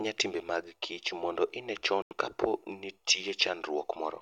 timbe mag kich mondo ine chon kapo ni nitie chandruok moro.